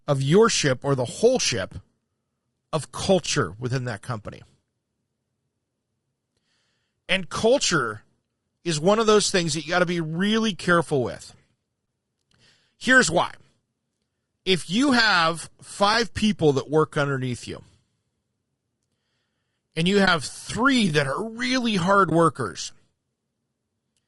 of your ship or the whole ship of culture within that company. And culture is one of those things that you got to be really careful with. Here's why if you have five people that work underneath you, and you have three that are really hard workers,